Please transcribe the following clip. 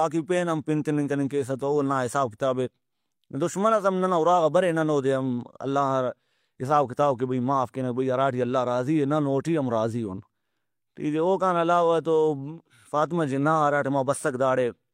باقی پین ہم پِن تننگ کننگ کیسہ تہ اونا حساب کتابے دُشمنس ہم ننا اُراغا برے نن اودے ہم اللہ ناحساب کتاب کہ بھئی معاف کینہ بھئی ہراٹی اللہ راضی اے نن اوٹی ہم راضی اُن۔ اوکان علاوہ تو فاطمہ جناح ہراٹائما بسک داڑے